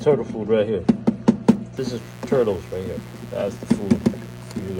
turtle food right here. This is turtles right here. That's the food for you